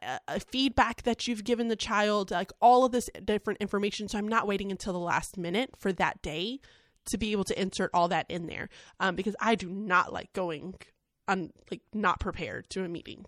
uh, uh, feedback that you've given the child, like all of this different information. So I'm not waiting until the last minute for that day to be able to insert all that in there um, because I do not like going on like not prepared to a meeting.